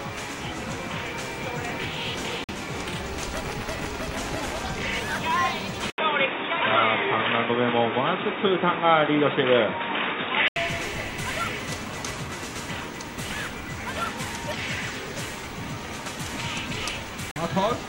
3ラウンド目もワンツーツータンがリードしているあと